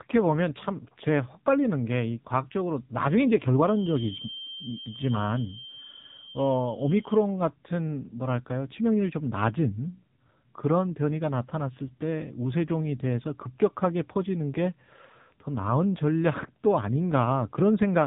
보면 참제 헛갈리는 게 이 과학적으로 나중에 이제 결과론적이지만 어, 오미크론 같은 뭐랄까요? 치명률이 좀 낮은 그런 변이가 나타났을 때 우세종이 돼서 급격하게 퍼지는 게 더 나은 전략도 아닌가 그런 생각.